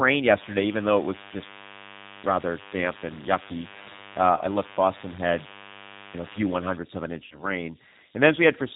rain yesterday, even though it was just rather damp and yucky. Uh, I looked, Boston had you know, a few one hundredths of an inch rain. And then as we had for